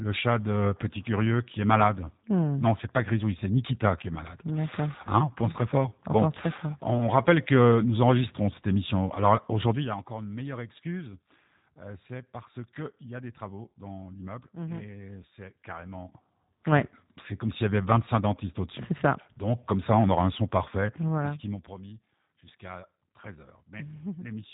le chat de Petit Curieux qui est malade. Hmm. Non, c'est pas Grisouille, c'est Nikita qui est malade. Hein, on pense très fort. On pense très fort. On rappelle que nous enregistrons cette émission. Alors aujourd'hui, il y a encore une meilleure excuse. Euh, c'est parce qu'il y a des travaux dans l'immeuble mhm. et c'est carrément. C'est comme s'il y avait 25 dentistes au-dessus. C'est ça. Donc, comme ça, on aura un son parfait, puisqu'ils m'ont promis jusqu'à 13h. Mais l'émission